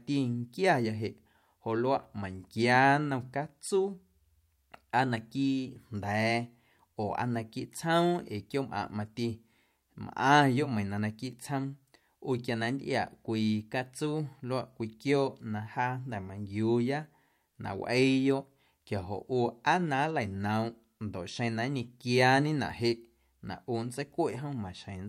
mati nquiaya jeꞌ joꞌ luaꞌ meiⁿnquia nnom catsuu aa naquiiꞌ jnda̱a̱ oo aa naquiiꞌ tsjoom ee quiooꞌmꞌaⁿꞌ mati mꞌaⁿyoꞌ meiiⁿ na naquiiꞌ tsjoom ꞌu quia na nntꞌiaꞌ cwii catsuu luaꞌ cwii quiooꞌ na jaa jnda̱ manquiuuya na wꞌiiyoꞌ quiajoꞌ ꞌu aa na nleinoomꞌ ndoꞌ xeⁿ na nñequiaañenaꞌ jeꞌ na ꞌu nntseicweꞌ jom maxjeⁿ